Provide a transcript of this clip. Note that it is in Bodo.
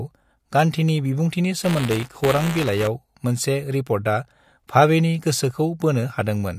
गांधीनि बिबुंथिनि सोमोन्दै खौरां बिलाइयाव मोनसे रिपर्टा भावेनि गोसोखौ बोनो हादोंमोन।